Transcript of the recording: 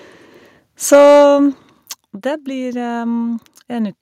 Så det blir en uke,